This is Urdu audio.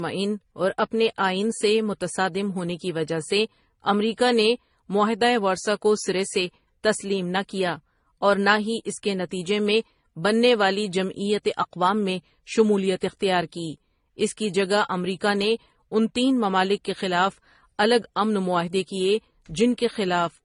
مطمئن اور اپنے آئین سے متصادم ہونے کی وجہ سے امریکا نے معاہدہ ورسائے کو سرے سے تسلیم نہ کیا اور نہ ہی اس کے نتیجے میں بننے والی جمعیت اقوام میں شمولیت اختیار کی اس کی جگہ امریکا نے ان تین ممالک کے خلاف الگ امن معاہدے کیے جن کے خلاف